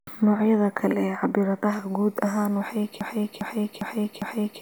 Noocyada kale ee cabbiraadaha guud ahaan waxay